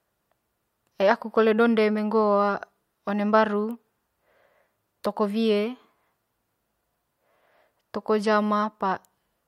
Ai aku kole eme ngo one mbaru toko wie toko jam apa